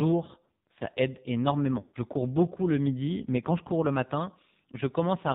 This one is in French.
jour ça aide énormément. Je cours beaucoup le midi, mais quand je cours le matin, je commence à